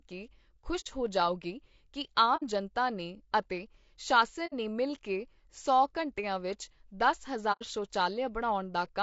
ਕੇ ਖੁਸ਼ ਹੋ ਜਾਓਗੇ ਕੀ ਆਮ ਜਨਤਾ ਨੇ ਅਤੇ ਸ਼ਾਸਨ ਨੇ ਮਿਲ ਕੇ ਸੌ ਘੰਟਿਆਂ ਵਿੱਚ ਦਸ ਹਜ਼ਾਰ ਸ਼ੌਚਾਲਿਆ ਬਣਾਉਣ ਦਾ